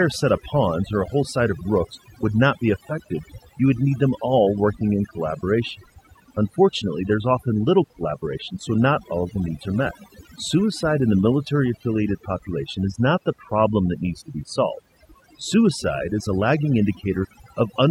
set of pawns or a whole side of rooks would not be effective. You would need them all working in collaboration. Unfortunately, there's often little collaboration, so not all of the needs are met. Suicide in the military affiliated population is not the problem that needs to be solved. Suicide is a lagging indicator of